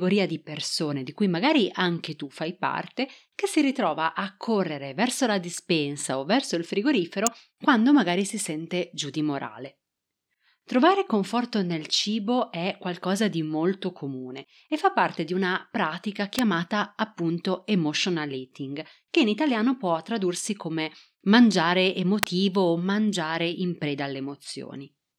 di persone di cui magari anche tu fai parte che si ritrova a correre verso la dispensa o verso il frigorifero quando magari si sente giù di morale. Trovare conforto nel cibo è qualcosa di molto comune e fa parte di una pratica chiamata appunto emotional eating, che in italiano può tradursi come mangiare emotivo o mangiare in preda alle emozioni.